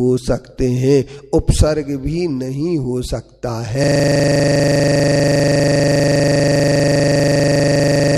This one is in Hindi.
हो सकते हैं उपसर्ग भी नहीं हो सकता है